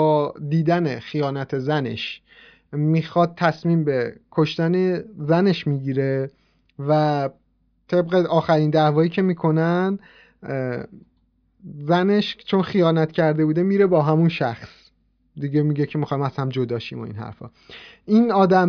با دیدن خیانت زنش میخواد تصمیم به کشتن زنش میگیره و طبق آخرین دعوایی که میکنن زنش چون خیانت کرده بوده میره با همون شخص دیگه میگه که میخوایم از هم جداشیم و این حرفا این آدم